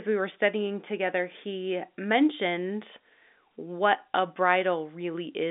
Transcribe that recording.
we were studying together, he mentioned what a bridle really is